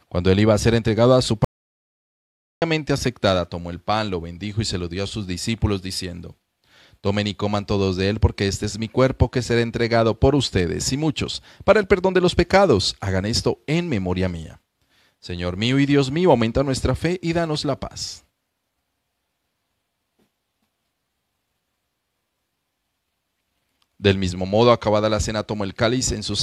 Cuando él iba a ser entregado a su voluntariamente aceptada, tomó el pan, lo bendijo y se lo dio a sus discípulos, diciendo, Tomen y coman todos de él, porque este es mi cuerpo que será entregado por ustedes y muchos, para el perdón de los pecados. Hagan esto en memoria mía. Señor mío y Dios mío, aumenta nuestra fe y danos la paz. Del mismo modo, acabada la cena, tomó el cáliz en sus